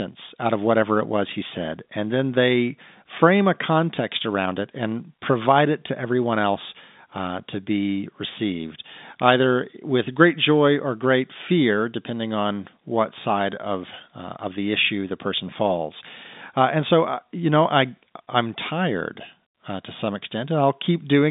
out of whatever it was he said, and then they frame a context around it and provide it to everyone else uh, to be received, either with great joy or great fear, depending on what side of uh, of the issue the person falls. Uh, and so, uh, you know, I I'm tired uh, to some extent, and I'll keep doing